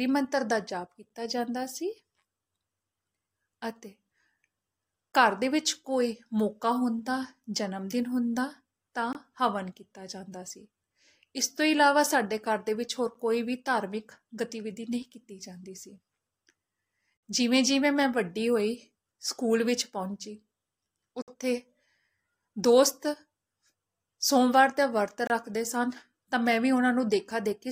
ਮੰਤਰ ਦਾ ਜਾਪ ਕੀਤਾ ਜਾਂਦਾ ਸੀ ਅਤੇ ਘਰ ਦੇ ਵਿੱਚ ਕੋਈ ਮੌਕਾ ਹੁੰਦਾ ਜਨਮ ਦਿਨ ਹੁੰਦਾ ਤਾਂ ਹਵਨ ਕੀਤਾ ਜਾਂਦਾ ਸੀ ਇਸ ਤੋਂ ਇਲਾਵਾ ਸਾਡੇ ਘਰ ਦੇ ਵਿੱਚ ਹੋਰ ਕੋਈ ਵੀ ਧਾਰਮਿਕ ਗਤੀਵਿਧੀ ਨਹੀਂ ਕੀਤੀ ਜਾਂਦੀ ਸੀ ਜਿਵੇਂ ਜਿਵੇਂ ਮੈਂ ਵੱਡੀ ਹੋਈ ਸਕੂਲ ਵਿੱਚ ਪਹੁੰਚੀ ਉੱਥੇ ਦੋਸਤ ਸੋਮਵਾਰ ਦਾ ਵਰਤ ਰੱਖਦੇ ਸਨ ਤਾਂ ਮੈਂ ਵੀ ਉਹਨਾਂ ਨੂੰ ਦੇਖਾ ਦੇਖੀ